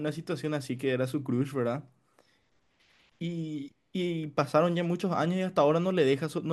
una situación así que era su crush, ¿verdad? Y, y pasaron ya muchos años y hasta ahora no le deja, su- no,